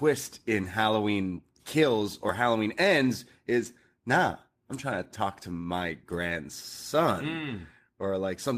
twist in Halloween kills or Halloween ends is, nah, I'm trying to talk to my grandson. Mm or like something